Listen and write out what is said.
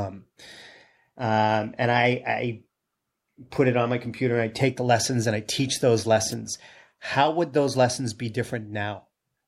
um, and I, I put it on my computer and i take the lessons and i teach those lessons how would those lessons be different now